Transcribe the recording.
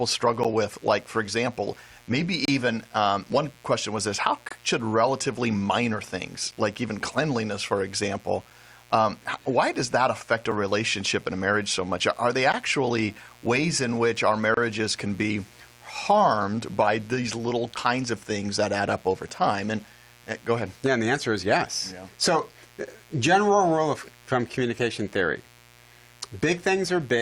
struggle with. Like, for example, maybe even um, one question was this: How should relatively minor things, like even cleanliness, for example, um, why does that affect a relationship and a marriage so much? Are, are they actually ways in which our marriages can be harmed by these little kinds of things that add up over time? And Eh, go ahead. Yeah, and the answer is yes. Yeah. So, uh, general rule of, from communication theory big things are